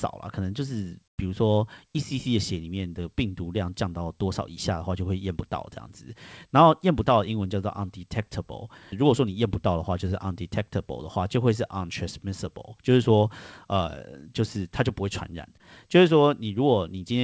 了，可能就是。比如说一 c c 的血里面的病毒量降到多少以下的话，就会验不到这样子。然后验不到，英文叫做 undetectable。如果说你验不到的话，就是 undetectable 的话，就会是 untransmissible，就是说，呃，就是它就不会传染。就是说，你如果你今